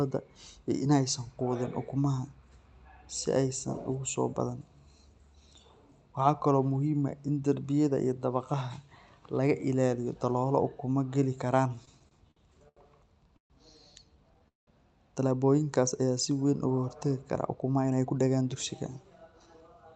iyo in ee ukumahan si ee san kugu sobadanin, waxaa kalo muhiim ah in darbiyada iyo dawaqyaada laga ilaliyo dalog ukuma gali karan, tilaboyinkas aya kahor tagi karaa ukumahas in ee kudagan dugsiga